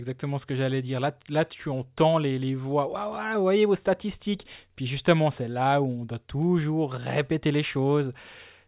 exactement ce que j'allais dire. Là, là, tu entends les, les voix. Waouh, vous voyez vos statistiques. Puis justement, c'est là où on doit toujours répéter les choses.